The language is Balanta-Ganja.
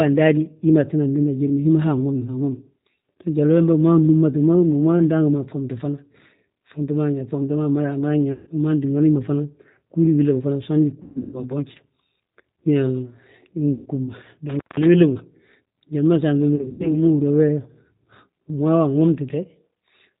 andaadi, hi ma antinan bin ajédi ma, hi ma hi anwomi, anwomte. Ndu jali wembe, wi maa wi númmate, wi maa wi ndaangi ma a ffomte fana. Ffomte ma amadan yaa, wi ma tíngani hi ma fana, fgúudi billi ma fana samindi gúudi billima boonj. Hina hi ngugub ma, dong willi ma, njali ma nsaantin bembe wi gí ge njali ma biiŧe be, wi maa wi anwomtite,